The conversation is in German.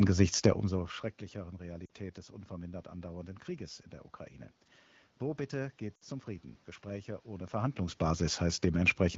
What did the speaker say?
angesichts der umso schrecklicheren Realität des unvermindert andauernden Krieges in der Ukraine. Wo bitte geht's zum Frieden? Gespräche ohne Verhandlungsbasis heißt dementsprechend